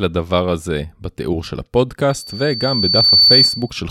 לדבר הזה בתיאור של הפודקאסט וגם בדף הפייסבוק של